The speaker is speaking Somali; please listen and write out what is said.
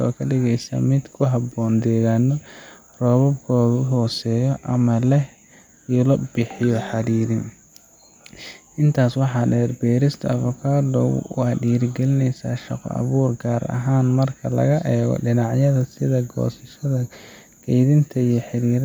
ka dhigaysa mid ku habboon deegaanno roobkoodu hooseeyo ama leh ilo biyo xadidan. Intaa waxaa dheer, beerista avocado-gu waxay dhiirrigelisaa shaqo-abuur, gaar ahaan marka laga eego dhinacyada sida goosashada, kaydinta, xirxiridda,